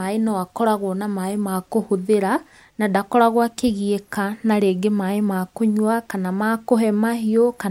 maaĩ no akoragwo na maaĩ ma kũhũthĩra, na ndakoragwo akĩgiyĩka na rĩngĩ maaĩ ma kũnyua, kana ma kũhe mahiũ,